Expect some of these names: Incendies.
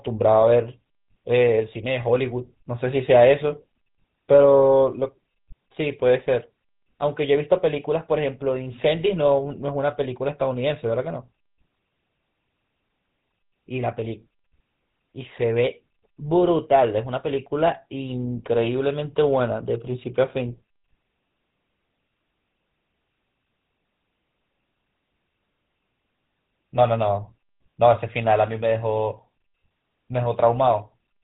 acostumbrado a ver eh, el cine de Hollywood. No sé si sea eso Pero lo... sí, puede ser. Aunque yo he visto películas, por ejemplo, de Incendies, no, no es una película estadounidense, ¿verdad que no? Y la peli... y se ve brutal. Es una película increíblemente buena, de principio a fin. No, no, no. No, ese final a mí me dejó, me dejó traumado.